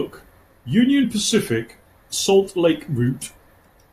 book, "Union Pacific: Salt Lake Route".